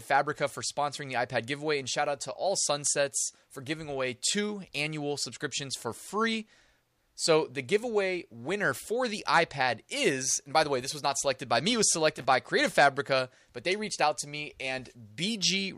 Fabrica for sponsoring the iPad giveaway, and shout out to All Sunsets for giving away two annual subscriptions for free. So, the giveaway winner for the iPad is, and by the way, this was not selected by me, it was selected by Creative Fabrica, but they reached out to me and BG